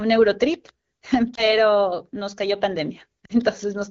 un Eurotrip, pero nos cayó pandemia. Entonces nos